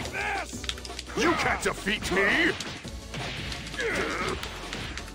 this! You can't defeat me!